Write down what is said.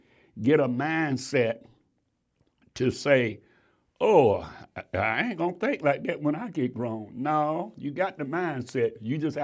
get a mindset to say, oh, I ain't going to think like that when I get grown. No, you got the mindset. You just